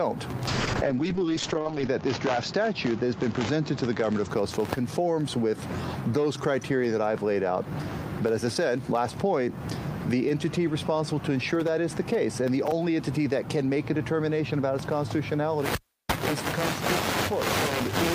don't. And we believe strongly that this draft statute that has been presented to the government of Kosovo conforms with those criteria that I've laid out. But as I said, last point, the entity responsible to ensure that is the case, and the only entity that can make a determination about its constitutionality is the Constitutional Court. And in